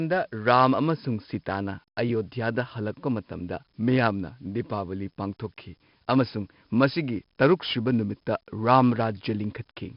ꯔꯥꯝ ꯑꯃꯁꯨꯡ ꯁꯤꯇꯥꯅ ꯑꯌꯣꯙ꯭ꯌꯥꯗ ꯍꯜꯂꯛꯄ ꯃꯇꯝꯗ ꯃꯤꯌꯥꯝꯅ ꯗꯤꯄꯥꯋꯂꯤ ꯄꯥꯡꯊꯣꯛꯈꯤ, ꯑꯃꯁꯨꯡ ꯃꯁꯤꯒꯤ ꯇꯔꯨꯛꯁꯨꯕ ꯅꯨꯃꯤꯠꯇ ꯔꯥꯝꯔꯥꯖ꯭ꯌ ꯂꯤꯡꯈꯠꯈꯤ꯫